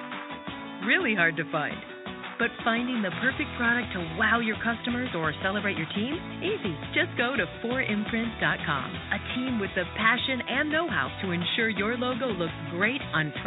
Really hard to find. But finding the perfect product to wow your customers or celebrate your team? Easy. Just go to 4imprint.com, a team with the passion and know how to ensure your logo looks great on